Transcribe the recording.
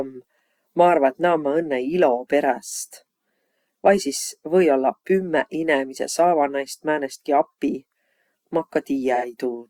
om. Ma arva, et naaq ommaq õnnõ ilo peräst. Vai sis või-ollaq pümmeq inemiseq saavaq näist määnestki api. Maq ka tiiä-ei tuud.